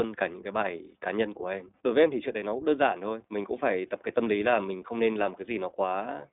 cả những cái bài cá nhân của em đối với em thì chuyện đấy nó cũng đơn giản thôi mình cũng phải tập cái tâm lý là mình không nên làm cái gì nó quá